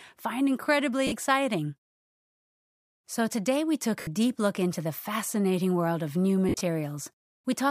find incredibly exciting. So, today we took deep look into the fascinating world of new materials. We talked